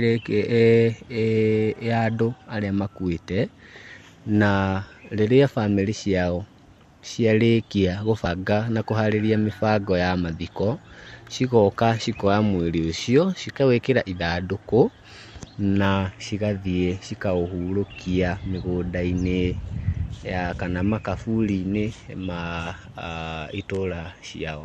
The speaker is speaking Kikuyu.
ya andũ arĩa makuĩte. Na rĩrĩa bamĩrĩ ciao ciarĩkia kũbanga na kũharĩria mĩbango ya mathiko cigoka cikoya mwĩrĩ ũcio, cikawĩkĩra ithandũkũ na cigathiĩ cikaũhurũkia mĩgũnda-inĩ ya kana makaburi-inĩ ma itũra ciao.